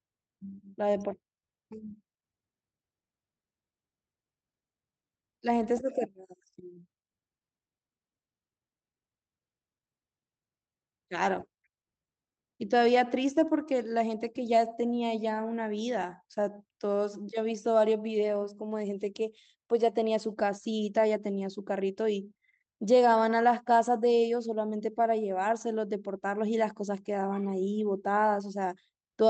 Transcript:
la depor- La gente se queda. Claro. Y todavía triste porque la gente que ya tenía ya una vida, o sea, todos, yo he visto varios videos como de gente que pues ya tenía su casita, ya tenía su carrito y llegaban a las casas de ellos solamente para llevárselos, deportarlos y las cosas quedaban ahí botadas, o sea, toda